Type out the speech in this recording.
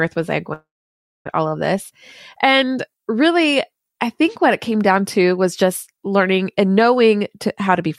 earth was I going all of this? And really, I think what it came down to was just learning and knowing to, how to be